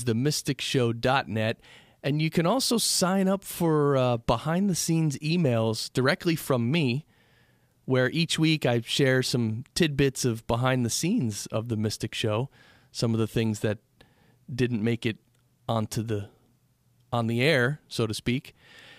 themysticshow.net. And you can also sign up for uh, behind the scenes emails directly from me, where each week I share some tidbits of behind the scenes of The Mystic Show, some of the things that didn't make it onto the on the air, so to speak.